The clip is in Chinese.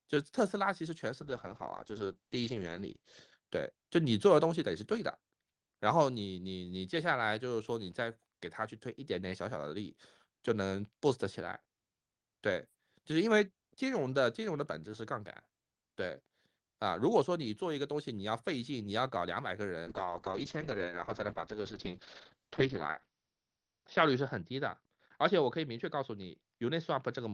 就特斯拉其实诠释的很好啊，就是第一性原理。对，就你做的东西得是对的。然后你你你接下来就是说你再给他去推一点点小小的力，就能 boost 起来，对，就是因为金融的金融的本质是杠杆，对，啊，如果说你做一个东西你要费劲，你要搞两百个人，搞搞一千个人，然后才能把这个事情推起来，效率是很低的，而且我可以明确告诉你，Uniswap 这个